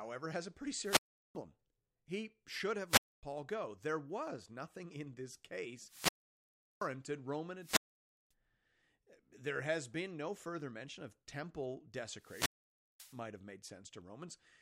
however, has a pretty problem. He should have Paul go. There was nothing in this case warranted Roman There has been no further mention of temple desecration. might have made sense to Romans.